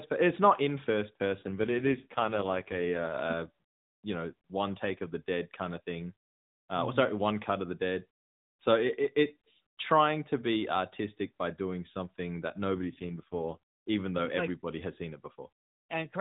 Per- it's not in first person, but it is kind of like a, mm. uh, a, you know, one take of the dead kind of thing. Uh, well, mm-hmm. sorry, one cut of the dead. So it, it's trying to be artistic by doing something that nobody's seen before, even though mm, like, everybody has seen it before. And